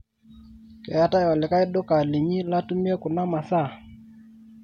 keetae olikae duka linyi latumie kuna masaa